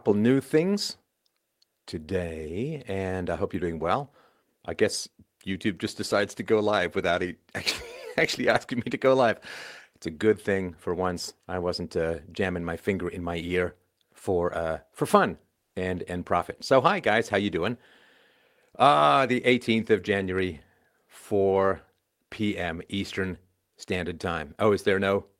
new things today, and I hope you're doing well. I guess YouTube just decides to go live without actually actually asking me to go live. It's a good thing for once I wasn't uh, jamming my finger in my ear for uh, for fun and and profit. So hi guys, how you doing? Ah, uh, the 18th of January, 4 p.m. Eastern Standard Time. Oh, is there no